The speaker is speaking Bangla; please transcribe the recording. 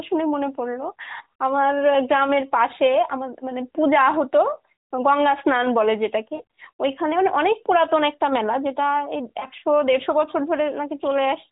শুনে মনে পড়লো আমার গ্রামের পাশে আমার মানে পূজা হতো গঙ্গা স্নান বলে যেটাকে ওইখানে মানে অনেক পুরাতন একটা মেলা যেটা এই একশো দেড়শো বছর ধরে নাকি চলে আসছে